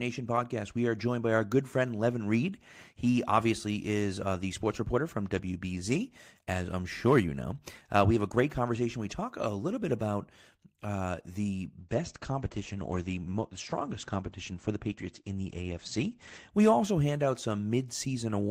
Nation podcast, we are joined by our good friend Levan Reid. He obviously is uh, the sports reporter from WBZ, as I'm sure you know. Uh, we have a great conversation. We talk a little bit about uh, the best competition or the mo- strongest competition for the Patriots in the AFC. We also hand out some mid-season